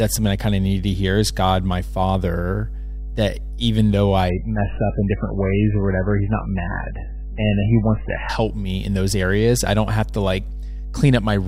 that's something I kind of needed to hear is God, my father, that even though I mess up in different ways or whatever, he's not mad. Mm-hmm. And he wants to help me in those areas. I don't have to like clean up my